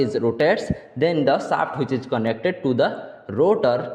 is rotates then the shaft which is connected to the rotor